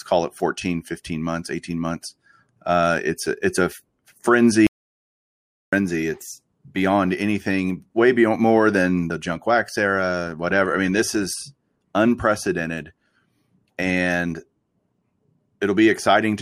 call it 14, 15 months, 18 months. Uh, it's a, it's a frenzy frenzy. It's beyond anything, way beyond more than the junk wax era, whatever. I mean, this is unprecedented. And it'll be exciting to